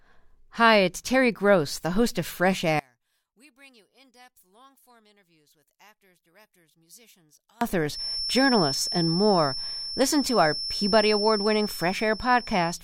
Hi, it's Terry Gross, the host of Fresh Air. We bring you in depth, long form interviews with actors, directors, musicians, authors, journalists, and more. Listen to our Peabody Award winning Fresh Air podcast